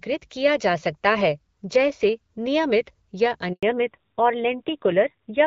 किया जा सकता है, जैसे नियमित या अनियमित और लेंटिकुलर या